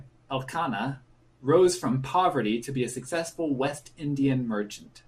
Elkanah, rose from poverty to be a successful West Indian merchant.